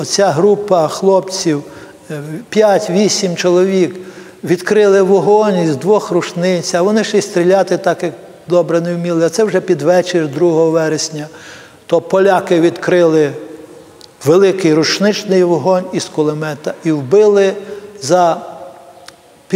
оця група хлопців, 5-8 е, чоловік, відкрили вогонь із двох рушниць, а вони ще й стріляти так, як добре не вміли. А це вже під вечір 2 вересня. То поляки відкрили великий рушничний вогонь із кулемета і вбили за